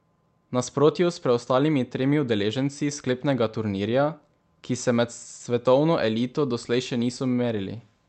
V nasprotju s preostalimi tremi udeleženci sklepnega turnirja, ki se med svetovno elito doslej še niso merili.